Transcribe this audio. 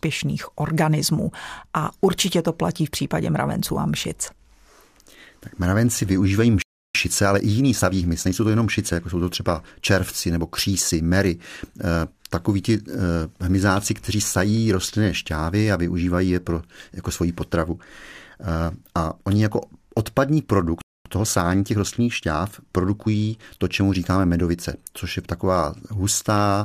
prospěšných organismů. A určitě to platí v případě mravenců a mšic. Tak mravenci využívají mšice, ale i jiný savých hmyz. Nejsou to jenom mšice, jako jsou to třeba červci nebo křísy, mery. Eh, takoví ti eh, hmyzáci, kteří sají rostlinné šťávy a využívají je pro, jako svoji potravu. Eh, a oni jako odpadní produkt toho sání těch rostlinných šťáv produkují to, čemu říkáme medovice, což je taková hustá,